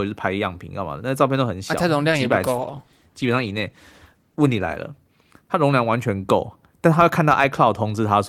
尔是拍样品干嘛的，那照片都很小，几百，基本上以内。问你来了，她容量完全够，但她会看到 iCloud 通知她说